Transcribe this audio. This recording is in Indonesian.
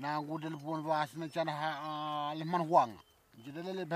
na gudel bon vas na chan ha le huang jidele le